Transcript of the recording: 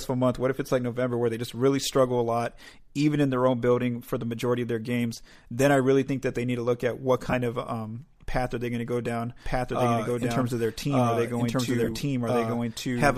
month? What if it's like November where they just really struggle a lot, even in their own building for the majority of their games? Then I really think that they need to look at what kind of um, path are they going to go down uh, in terms of their team? Are they going to uh, have